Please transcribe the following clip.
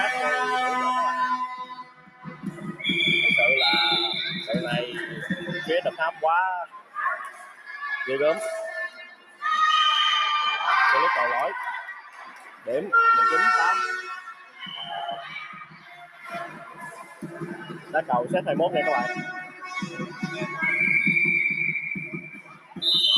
quá ghê gớm Sẽ lúc đầu lỗi Điểm một chín tám Đá cầu xét set 21 nha các bạn